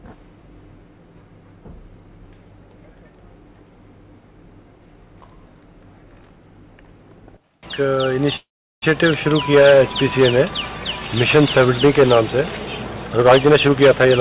initiative शुरू किया है एच ने मिशन सेवेंटी के नाम से अनुराग जी ने शुरू किया था ये